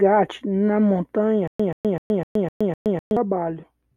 resgate na montanha trabalho.